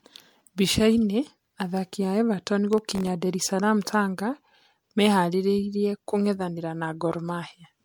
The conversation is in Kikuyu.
Mbicaĩnĩ: Athaki a Evatoni gũkinya Ndaresalaam Tanga meharĩirie kũng'ethanira na Gor Mahia.